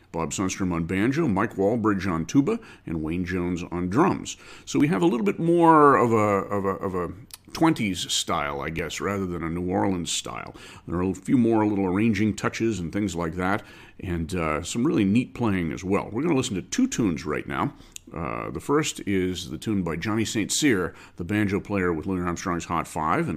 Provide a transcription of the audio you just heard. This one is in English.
Bob Sundstrom on banjo, Mike Walbridge on tuba, and Wayne Jones on drums. So we have a little bit more of a, of a, of a 20s style, I guess, rather than a New Orleans style. There are a few more little arranging touches and things like that, and uh, some really neat playing as well. We're going to listen to two tunes right now. Uh, the first is the tune by Johnny St. Cyr, the banjo player with Louis Armstrong's Hot Five, and